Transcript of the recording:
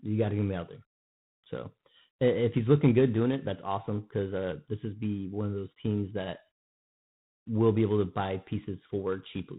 You got to get him out there. So if he's looking good doing it, that's awesome because uh, this is be one of those teams that will be able to buy pieces for cheaply